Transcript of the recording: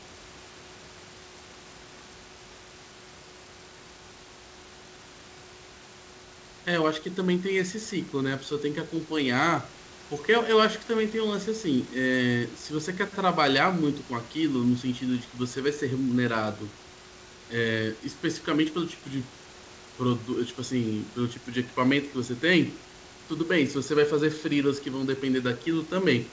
É, eu acho que também tem esse ciclo, né? A pessoa tem que acompanhar, porque eu, eu acho que também tem um lance assim, é, se você quer trabalhar muito com aquilo, no sentido de que você vai ser remunerado, é, especificamente pelo tipo de produ- tipo assim, pelo tipo de equipamento que você tem, tudo bem. Se você vai fazer freelas que vão depender daquilo também.